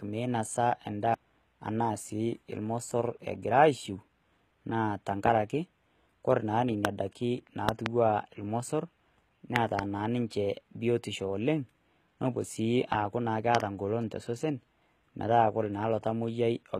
meinasa endaa enaa sii irmosor egira aishiu naa tenkaraki korree naa nena daikin naatiu enaa irmosor neeta naa ninche biotisho oleng` nepu sii aku keeta enggolon tosesen metaa oree naa ilo tamoyiai